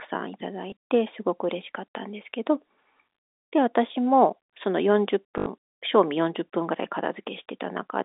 さんいただいてすごく嬉しかったんですけどで私もその40分賞味40分ぐらい片付けしてた中